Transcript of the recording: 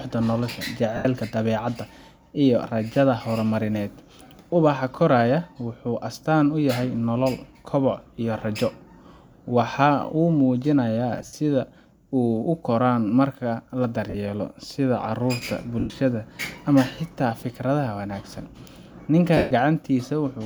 nolosha, jacaylka dabeecadda, iyo rajada horumarineed. Ubax koraya wuxuu astaan u yahay nolol, koboc, iyo rajo. Waxa uu muujinayaa sida wax u koraan marka la daryeelo sida carruurta, bulshada, ama xitaa fikradaha wanaagsan. Ninku gacantiisa